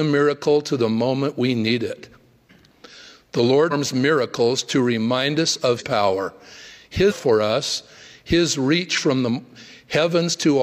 miracle to the moment we need it. The Lord performs miracles to remind us of power, His for us, His reach from the heavens to